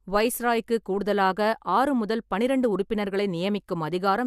வைசிராய்க்கு கூடுதலாக ஆறு முதல் பன்னிரண்டு உறுப்பினர்களை நியமிக்கும் அதிகாரம்